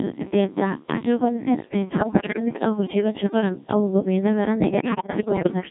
teta akukararanit akukonu chego che kororon akukon bendo kora ne kararan karon